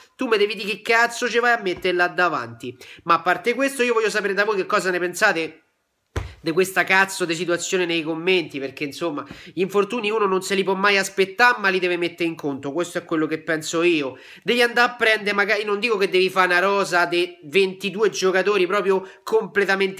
tu mi devi dire che cazzo ci vai a mettere là davanti. Ma a parte questo, io voglio sapere da voi che cosa ne pensate di questa cazzo di situazione nei commenti, perché insomma, gli infortuni uno non se li può mai aspettare, ma li deve mettere in conto. Questo è quello che penso io. Devi andare a prendere, magari non dico che devi fare una rosa di 22 giocatori proprio completamente